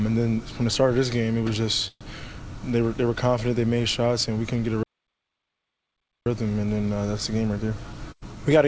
and then when start started this game, it was just they were they were confident. They made shots, and we couldn't get a rhythm. And then uh, that's the game right there. We got to